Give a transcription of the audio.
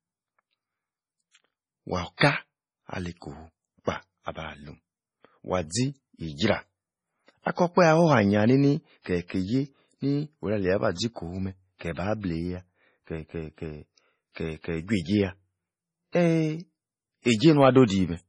wahkah ali kofu-kpah abah-lome, wazi- ijrah akor-okpahe aho-ha-nyia-nini!! keh-keijei-ni oru-alia-bazi-kofu meh kebah-bleiyi-yah, keeh-keh-keh keh-keyi-chueije-yah eyi eijei nuah do'h-dii meh,